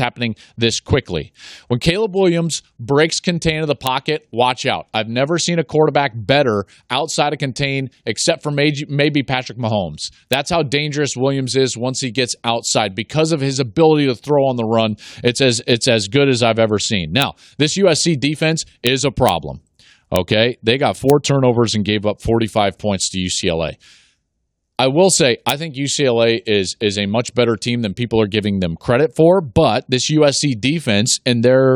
happening this quickly. When Caleb Williams breaks contain of the pocket, watch out. I've never seen a quarterback better outside of contain, except for maybe Patrick Mahomes. That's how dangerous Williams is once he gets outside because of his ability to throw on the run. It's as it's as good as I've ever seen. Now, this USC defense is a problem. Okay. They got four turnovers and gave up 45 points to UCLA. I will say, I think UCLA is is a much better team than people are giving them credit for. But this USC defense in their